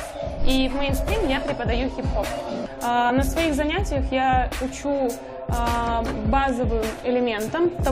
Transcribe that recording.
Keepers. И в мейнстрим я преподаю хип-хоп. А, на своих занятиях я учу а, базовым элементом